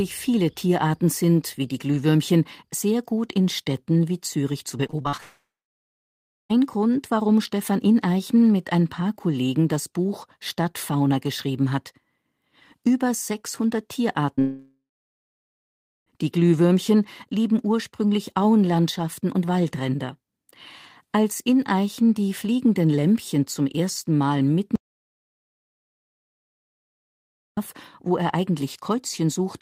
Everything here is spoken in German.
viele Tierarten sind, wie die Glühwürmchen, sehr gut in Städten wie Zürich zu beobachten. Ein Grund, warum Stefan Ineichen mit ein paar Kollegen das Buch Stadtfauna geschrieben hat. Über 600 Tierarten Die Glühwürmchen lieben ursprünglich Auenlandschaften und Waldränder. Als Ineichen die fliegenden Lämpchen zum ersten Mal mitten wo er eigentlich Kreuzchen suchte,